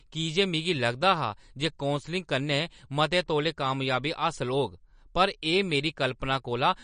की जे मिगी लगदा हा जे कौंसलिंग कन्नै मते तौले कामयाबी हासल होग, पर एह् मेरी कल्पना कोला